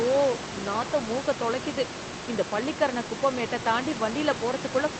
நாத்தம் மூக்க துளைக்குது, இந்த பள்ளிக்கரண குப்ப மேட்டத் தாண்டி வண்டியில போறதுக்குள்ள